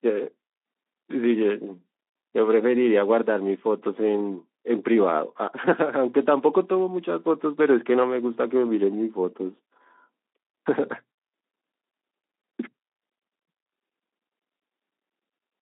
Yo- sí, yo, yo preferiría guardar mis fotos en, en privado. Ah, aunque tampoco tomo muchas fotos, pero es que no me gusta que me miren mis fotos.